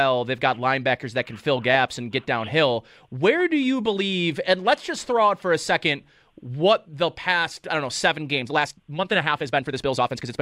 well, they've got linebackers that can fill gaps and get downhill. Where do you believe, and let's just throw out for a second what the past, I don't know, seven games, the last month and a half has been for this Bills offense because it's been